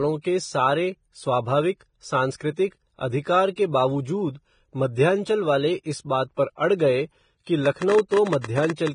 के सारे, स्वाभाविक, सांस्कृतिक, अधिकार के बावुजूद, मध्यांचल वाले इस बात पर अड़ गये, कि लखनऊ तो मध्यांचल